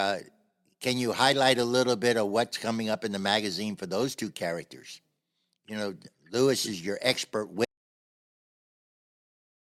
Uh, can you highlight a little bit of what's coming up in the magazine for those two characters? You know, Lewis is your expert